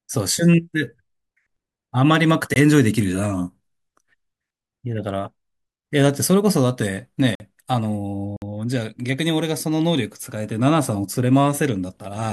そう、旬で余りまくってエンジョイできるじゃん。いや、だから、いや、だってそれこそだってね、あのーじゃあ逆に俺がその能力使えて奈々さんを連れ回せるんだったら、